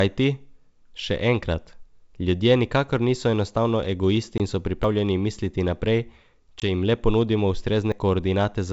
Kajti, še enkrat, ljudje nikakor niso enostavno egoisti in so pripravljeni misliti naprej, če jim le ponudimo ustrezne koordinate